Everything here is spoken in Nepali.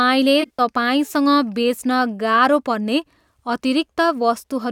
उपायले तपाईँसँग बेच्न गाह्रो पर्ने अतिरिक्त वस्तुहरू